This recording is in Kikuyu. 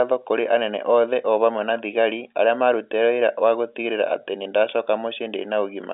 kũrĩ anene othe, o vamwe na thigari, arĩa maarutire wĩra wa gũtigĩrĩra atĩ nĩ ndacoka mũciĩ ndĩ na ũgima".